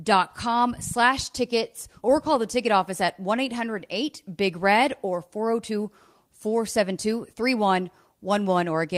slash tickets or call the ticket office at 1-800-8-BIG-RED or 402-472-3111 or again,